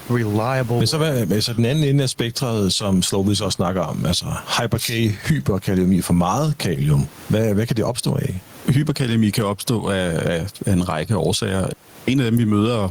Men så hvad, altså den anden ende af spektret, som Slovis også snakker om, altså hyperkali, hyperkaliumi for meget kalium, hvad, hvad kan det opstå af? Hyperkaliumi kan opstå af, af, en række årsager. En af dem, vi møder